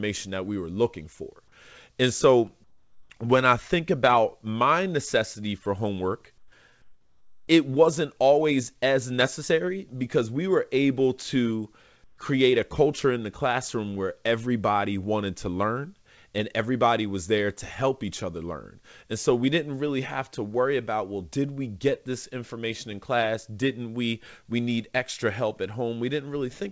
information that we were looking for. And so when I think about my necessity for homework, it wasn't always as necessary because we were able to create a culture in the classroom where everybody wanted to learn and everybody was there to help each other learn. And so we didn't really have to worry about, well, did we get this information in class? Didn't we? We need extra help at home. We didn't really think